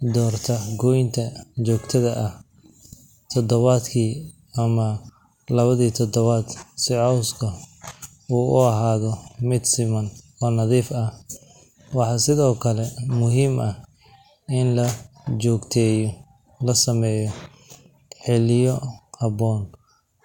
doorta gooynta joogtada ah toddobaadkii ama labadii toddobaadba si cawska uu u ahaado mid siman oo nadiif ah. Waxaa sidoo kale muhiim ah in gooynta la sameeyo xilliyo habboon